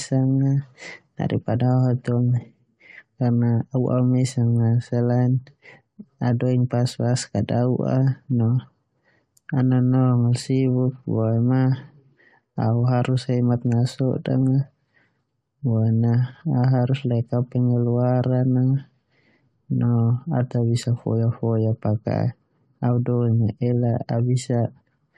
mesang a dari pad u'a o hataholi, au ua mesang selain au doing a pas pas au ua'a no au nanong a sibuk boema au harus hemat neu au sodang boema au harus leke au pengeluaran boema aubta bisa foya foya ho au bisa